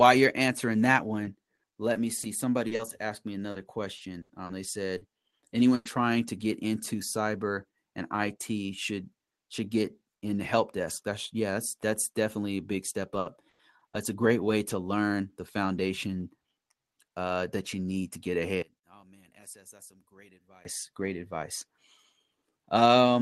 while you're answering that one, let me see. Somebody else asked me another question. Um, they said, anyone trying to get into cyber and IT should should get in the help desk. That's yeah, that's that's definitely a big step up. It's a great way to learn the foundation uh, that you need to get ahead. Oh man, SS, that's some great advice. Great advice. Um,